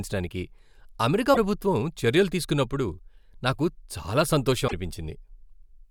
తగ్గించడానికి అమెరికా ప్రభుత్వం చర్యలు తీసుకున్నప్పుడు నాకు చాలా సంతోషం అనిపించింది.